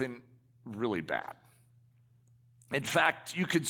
really bad. In fact, you could